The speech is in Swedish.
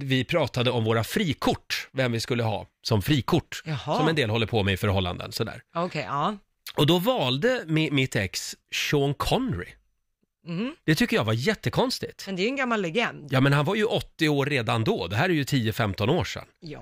vi pratade om våra frikort, vem vi skulle ha som frikort. Jaha. Som en del håller på med i förhållanden sådär. Okej, ja. Och då valde mi- mitt ex Sean Connery. Mm. Det tycker jag var jättekonstigt. Men det är ju en gammal legend. Ja, men han var ju 80 år redan då. Det här är ju 10-15 år sedan. Ja,